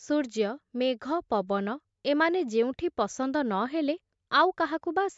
ସୂର୍ଯ୍ୟ ମେଘ ପବନ, ଏମାନେ ଯେଉଁଠି ପସନ୍ଦ ନ ହେଲେ, ଆଉ କାହାକୁ ବା